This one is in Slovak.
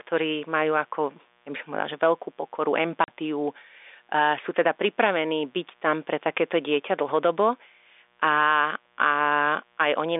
ktorí majú ako, ja by som povedala, že veľkú pokoru, empatiu, eh, sú teda pripravení byť tam pre takéto dieťa dlhodobo a, a aj oni